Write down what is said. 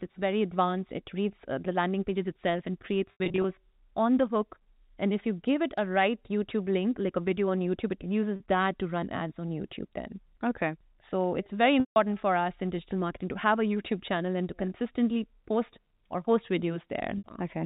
It's very advanced. It reads uh, the landing pages itself and creates videos on the hook and if you give it a right YouTube link, like a video on YouTube, it uses that to run ads on YouTube then. Okay. So it's very important for us in digital marketing to have a YouTube channel and to consistently post or host videos there. Okay.